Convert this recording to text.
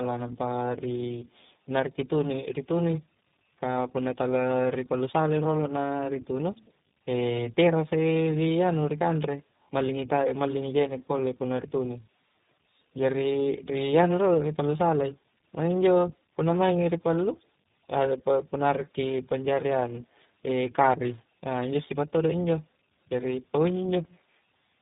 punna akrakki tunui ri tunui, ka punna tala nu pallu salai rolo nampa ritunu terasai ri anu ri kanre malling i jenek pole punna ri tunui, jari ri anui rolo ri pallu salai, maing injo punna maing i ripallu punna akrakki ripanjari kari injo sipak todo injo, jari pakunja injo.